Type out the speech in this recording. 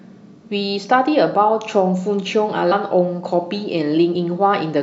We studied about Choe Fook Cheong Alan Ong Koh Bee and Linn in Hua in The